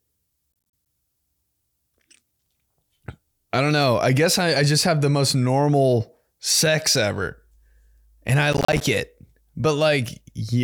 I don't know. I guess I, I just have the most normal sex ever. And I like it. But like,